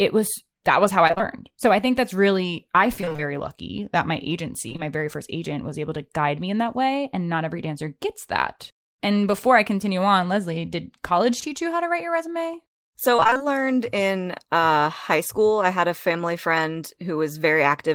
it was that was how I learned. So I think that's really I feel very lucky that my agency, my very first agent was able to guide me in that way and not every dancer gets that. And before I continue on, Leslie, did college teach you how to write your resume? So I learned in uh, high school. I had a family friend who was very active